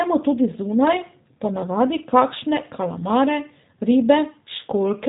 Jemo tudi zunaj, po navadi kakšne kalamare, ribe, školjke,